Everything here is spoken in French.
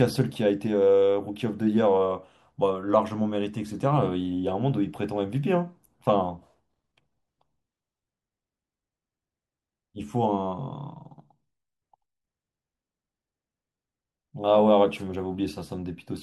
Castle qui a été euh, Rookie of the Year euh, bah, largement mérité, etc. euh, Il y a un monde où il prétend MVP. hein. Enfin, il faut un. Ah ouais, ouais, tu- j'avais oublié ça, ça me dépite aussi.